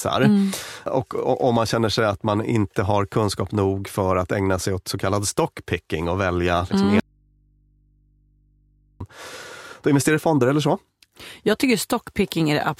Mm. Och om man känner sig att man inte har kunskap nog för att ägna sig åt så kallad stockpicking och välja liksom mm. då investera i fonder eller så. Jag tycker stockpicking är det